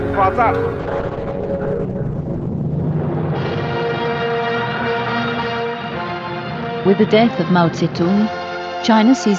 勃发展。With the death of Mao Zedong, China sees